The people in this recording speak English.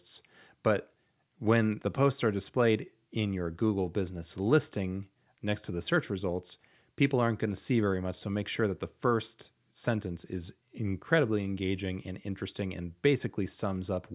but when the posts are displayed in your Google business listing next to the search results, people aren't going to see very much. So make sure that the first sentence is incredibly engaging and interesting and basically sums up